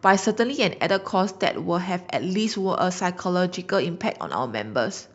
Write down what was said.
but it's certainly an added cost that would have at least were a psychological impact on our members